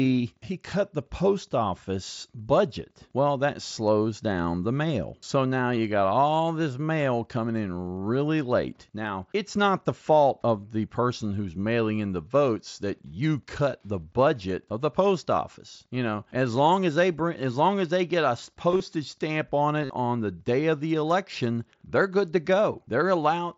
the he cut the post office budget. Well, that slows down the mail. So now you got all this mail coming in really late. Now, it's not the fault of the person who's mailing in the votes that you cut the budget of the post office. You know, as long as they bring as long as they get a postage stamp on it on the day of the election, they're good to go. They're allowed